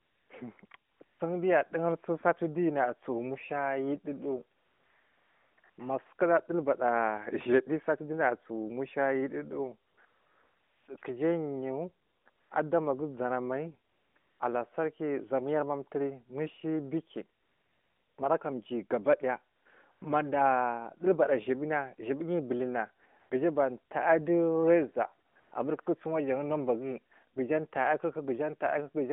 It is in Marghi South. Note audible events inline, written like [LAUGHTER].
[LAUGHS] sundiya a dowohaisu satuduwo naya suwu musha yiyi dowo musuguda a dul bada sheyibi satuwu dowu naya suwu mutha yiyi dowu kujainyu. Adamagu zanamai, allah sarki zamiyarma aturi mushiyi bekkiyi maaka jiyi kabbakidaya mada a dulbada shiyibina shiyibiguya bilinna gaja abataya dowu reza abur kuku guwa jan numbaguyi gu ja atayakuku gaja ataya kuku gaja